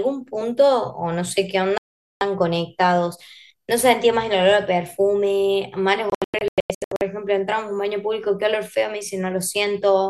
algún punto, o no sé qué onda, están conectados. No sentía más el olor a perfume, malos olores, le decía, por ejemplo, entramos a un baño público, qué olor feo, me dice, no lo siento.